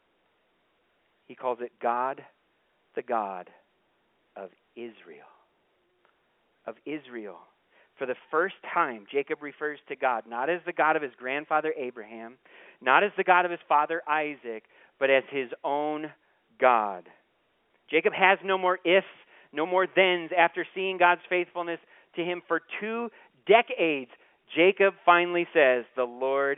He calls it God, the God of Israel. Of Israel. For the first time, Jacob refers to God not as the God of his grandfather Abraham, not as the God of his father Isaac, but as his own God. Jacob has no more ifs, no more thens after seeing God's faithfulness to him for two decades. Jacob finally says, The Lord